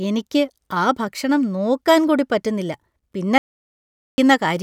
എനിക്ക് ആ ഭക്ഷണം നോക്കാൻ കൂടി പറ്റുന്നില്ല, പിന്നല്ലേ കഴിക്കുന്ന കാര്യം!